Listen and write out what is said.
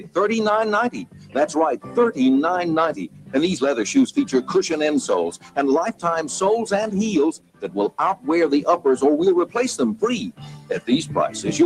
$39.90. That's right, $39.90. And these leather shoes feature cushion insoles and lifetime soles and heels that will outwear the uppers or we'll replace them free. At these prices,